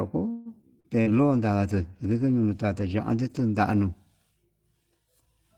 ko enlon ndandu nduku yuu ña'a tundanu.